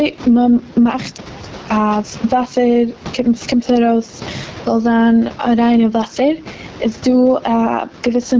מ'מאכט אז וואסער קומט ס'קומט ארויס זאל זיין ריינע וואסער, איז דא א געוויסע